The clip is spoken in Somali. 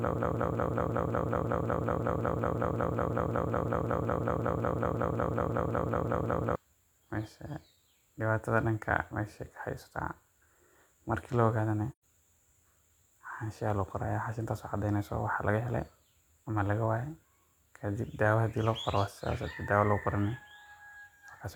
ama dibka meshu kajiro, marka la ogaadana xashi ayaa loo qoraya taas oo mujineyso waxa laga hele ama laga waye, marka daawa loo qorana saas